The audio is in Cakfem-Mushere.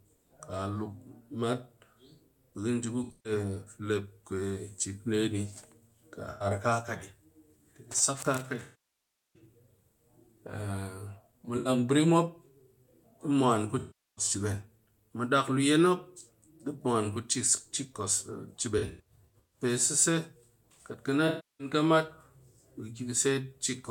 kaluk mat be nji ku kwe flep chek nde ki sak di mɨ lang brin mop loo cheben mɨ dak luyen mop mwan ku bi kos cheben pe seise kat ka naa mat be ki ka set bi